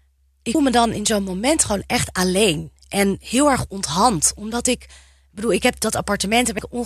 ik me dan in zo'n moment gewoon echt alleen. En heel erg onthand. Omdat ik, bedoel, ik heb dat appartement, daar ben ik